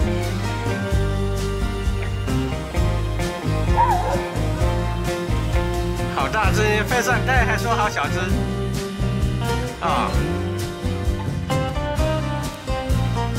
非常乖，还说好小子啊！